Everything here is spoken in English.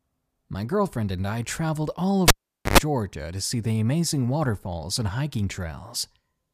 My girlfriend and I traveled all over Georgia to see the amazing waterfalls and hiking trails.